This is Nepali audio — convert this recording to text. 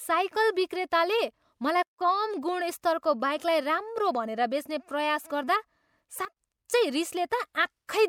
साइकल विक्रेताले मलाई कम गुणस्तरको बाइकलाई राम्रो भनेर बेच्ने प्रयास गर्दा साँच्चै रिसले त आँखै